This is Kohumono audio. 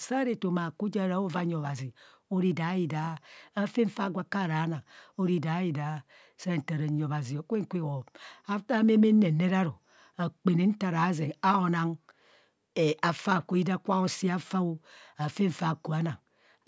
sarạạ etoma aku jaraa ovaa nyi obhazi ora idaidaa, afen faa gwa kaara nang ora idaidaa. Saa taro nyi obhazio kwen kwen after ameme nen ne ra ru, akpạnạ nta zeng aenang hafa gwo either akubho aosi afa o aafen fa kuba nang